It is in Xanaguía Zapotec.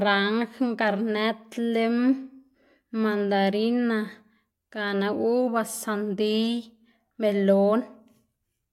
Naranj, ngarnët, lim, mandarina, gana ubas, sandiy, melon.